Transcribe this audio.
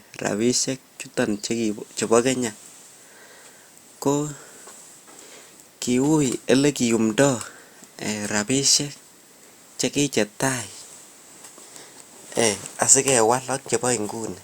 rapisiek chuton chebo kenya kokokiui olekiyumndo rapisiek chekichetai asikewal ak chebo inguni